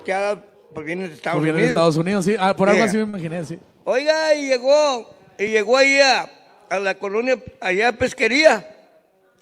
pasaporteadas por viene de Estados Unidos. sí. Ah, por algo así me imaginé, sí. Oiga, y llegó, y llegó ahí a, la colonia, allá a pesquería.